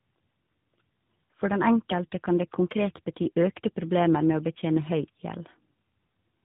For den enkelte kan det konkret bety økte problemer med å betjene høy gjeld.